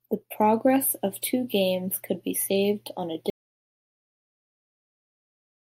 The progress of two games could be saved on a